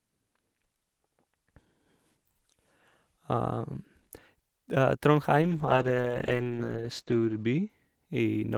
Trondheim er en stor by i